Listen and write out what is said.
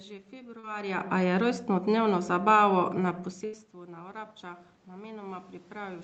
že februarja, a je rojstnodnevno zabavo na posestvu na Vrabčah namenoma pripravil